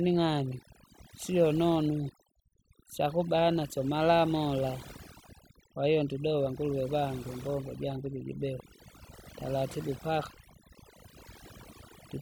ng'aning'ani, siyo nonwe, syakubana syamaramora, kwahiyo ndidowa nguluwe vangu imbombo jangu iji jibehu, taratibu paka!